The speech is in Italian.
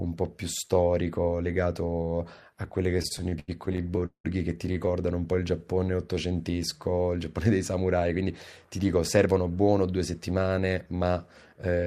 un po' più storico, legato a quelli che sono i piccoli borghi che ti ricordano un po' il Giappone ottocentesco, il Giappone dei samurai, quindi ti dico, servono buono due settimane, ma